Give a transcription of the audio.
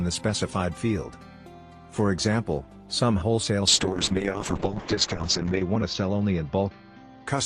the specified field. For example, some wholesale stores may offer bulk discounts and may want to sell only in bulk.